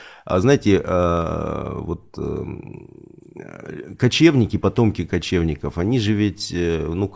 А знаете, а, вот эм, Э, кочевники, потомки кочевников, они же ведь, э, ну